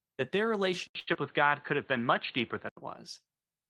that their relationship with God could have been much deeper than it was